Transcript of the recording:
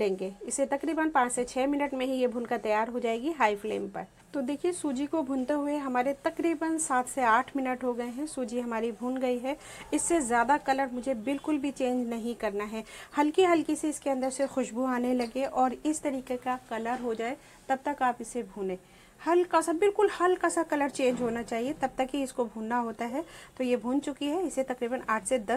लेंगे इसे तकरीबन पाँच से छः मिनट में ही ये भून कर तैयार हो जाएगी हाई फ्लेम पर तो देखिए सूजी को भूनते हुए हमारे तकरीबन सात से आठ मिनट हो गए हैं सूजी हमारी भून गई है इससे ज़्यादा कलर मुझे बिल्कुल भी चेंज नहीं करना है हल्की हल्की से इसके अंदर से खुशबू आने लगे और इस तरीके का कलर हो जाए तब तक आप इसे भूनें हल्का सा बिल्कुल हल्का सा कलर चेंज होना चाहिए तब तक ही इसको भूनना होता है तो ये भून चुकी है इसे तकरीबन आठ से